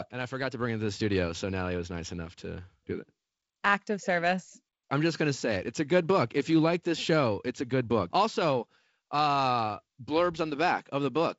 and I forgot to bring it to the studio. So Natalie was nice enough to do that. Act of service. I'm just going to say it. It's a good book. If you like this show, it's a good book. Also, uh, blurbs on the back of the book.